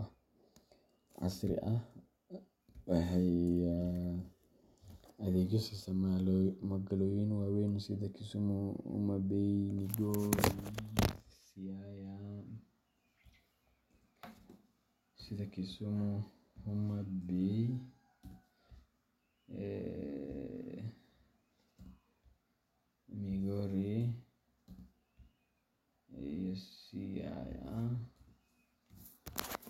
casri ah, waxay adegyo sisa magaloyin wawen sidha Kisumu ,Homabey Migori iyo Siaya,